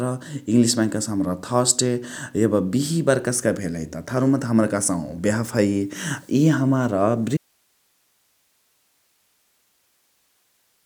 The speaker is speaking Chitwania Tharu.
इङ्लिश माहे कह्सहु थस्डे । यब बिहिबार कस्का भेलइ त, थारु माहे त कह्सहु बिहफइ । इ हमार